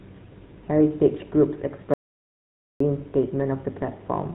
heritage groups expressed reinstatement of the platform